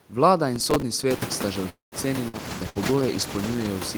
Vlada in Sodni svet sta že ocenila, da pogoje izpolnjujejo vsi